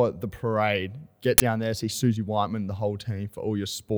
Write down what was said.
The Parade. Get down there, see Susie Whiteman, the whole team for all your sporting